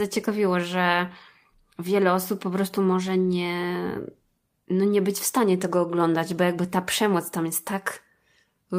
zaciekawiło, że wiele osób po prostu może nie, no nie być w stanie tego oglądać, bo jakby ta przemoc tam jest tak,